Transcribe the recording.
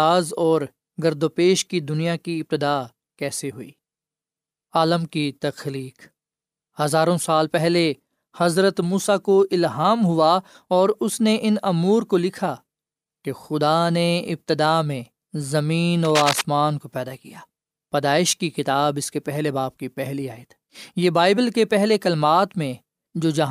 آغاز اور گرد و پیش کی دنیا کی ابتدا کیسے ہوئی عالم کی تخلیق ہزاروں سال پہلے حضرت موسا کو الہام ہوا اور اس نے ان امور کو لکھا کہ خدا نے ابتدا میں زمین و آسمان کو پیدا کیا پیدائش کی کتاب اس کے پہلے باپ کی پہلی آیت یہ بائبل کے پہلے کلمات میں جو